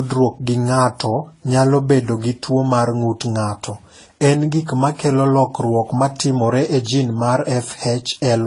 tudruok gi ng’ato nyalo bedo gi tuwo mar ng’ut ng’ato, en gik ma kelo lokruok ma timore e jin mar FHL1."